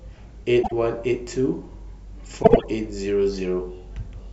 eight one eight two four eight Zero Zero